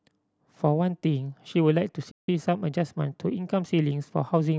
for one thing she would like to see some adjustment to income ceilings for Housing